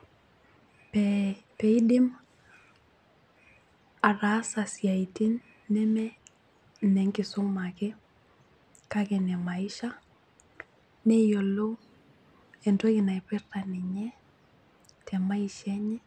pe peidim ataasa siatin neme inenkisuma ake ine maisha, neyilou entoki naipirta ninye temaisha enye